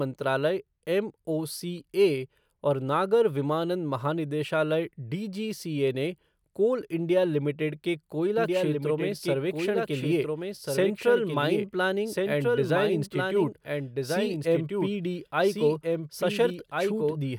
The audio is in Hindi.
मंत्रालय एमओसीए और नागर विमानन महानिदेशालय डीजीसीए ने कोल इंडिया लिमिटेड के कोयला क्षेत्रों में सर्वेक्षण के लिए Central Mine Planning and Design Institute, CMPDI को सशर्त छूट दी